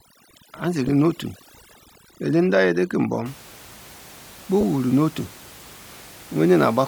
a nu ziri nu otu elendai eleke mbom bo wuru no otu wene na hba